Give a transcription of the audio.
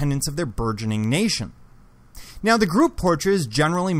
of their burgeoning nation. Now, the group portrait is generally